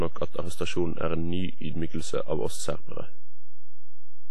nok at arrestasjonen er en ny ydmykelse av oss serbere.